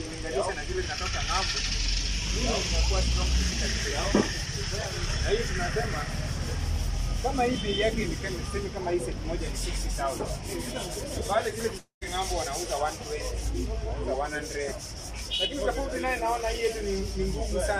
kama hivi yake ni kama kama hii moja ni 60000 pale zile zimetoka ng'ambo wanauza 120 wanauza 100 lakini tofauti naye naona hii yetu ni, ni ngumu